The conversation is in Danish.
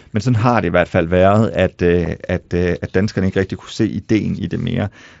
Men sådan har det i hvert fald været, at, øh, at, øh, at danskerne ikke rigtig kunne se ideen i det mere.